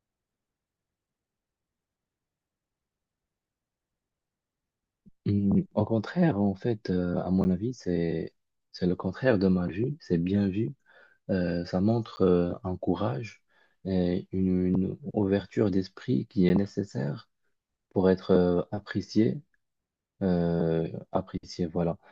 Mm, Au contraire, en fait, euh, à mon avis, c'est c'est le contraire de mal vu, c'est bien vu. Euh, ça montre euh, un courage et une, une ouverture d'esprit qui est nécessaire pour être euh, apprécié, euh, apprécié, voilà.